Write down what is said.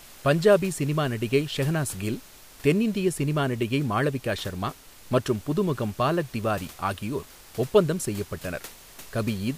Punjabi cinema நடிகை ஷெஹ்னாஸ் கில், தென்னிந்திய cinema நடிகை மாளவிகா ஷர்மா மற்றும் புதுமுகம் பாலக் திவாரி ஆகியோர் ஒப்பந்தம் செய்யப்பட்டனர், கபி ஈத்